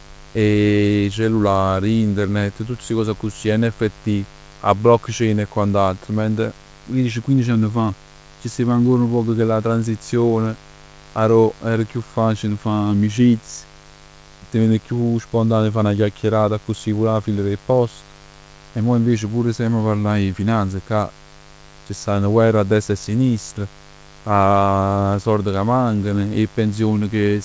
'E cellullar, internet, tutt sti cos accussì. NFT, 'a blockchain e quant'altro. Mentre quinnici, quinnic anni fa c' stev ancora chella transizione arò c' stev, era chiù facile fa amicizia, ti venev chiù spontaneo 'e fa 'na chiachierata accussì, pur 'a fila p' 'e post. E mo invece pur semp si 'amma parlà 'e finanza 'ccà ci stanno guerre a destra e sinistra. Sord ca mancano, 'e pensioni che